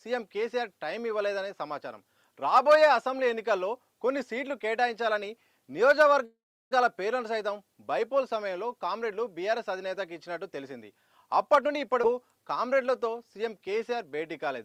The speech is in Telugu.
సీఎం కేసీఆర్ టైం ఇవ్వలేదనే సమాచారం రాబోయే అసెంబ్లీ ఎన్నికల్లో కొన్ని సీట్లు కేటాయించాలని నియోజకవర్గాల పేర్లను సైతం బైపోల్ సమయంలో కామ్రేడ్లు బీఆర్ఎస్ అధినేతకు ఇచ్చినట్టు తెలిసింది అప్పటి నుండి ఇప్పటి వరకు కామ్రేడ్లతో సీఎం కేసీఆర్ భేటీ కాలేదు